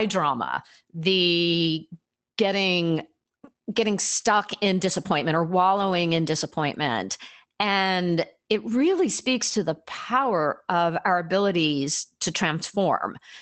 drama, the getting getting stuck in disappointment or wallowing in disappointment and it really speaks to the power of our abilities to transform